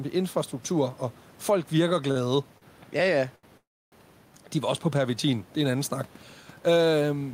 infrastruktur, og folk virker glade. Ja, ja. De var også på pervitin. Det er en anden snak. Øhm,